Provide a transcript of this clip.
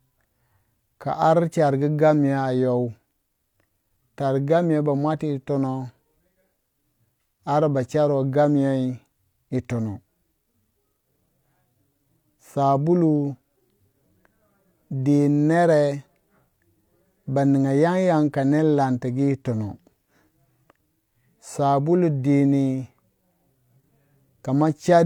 ka ari chargu gom yei a yoh tar gam yey ba mwati yi tonoh ara ba charo gam yei yi sabulu dini nere ba ninga yan yan ka ner lanti gu yi tonoh sabulu dini kama chardi